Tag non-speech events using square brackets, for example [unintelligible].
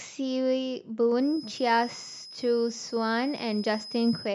Swee Boon Chia [unintelligible] Choo Suan and Justin Quek